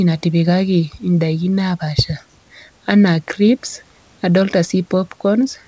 natipikaki ndaikin naapaasha enaa crips, adolta sii popcorns,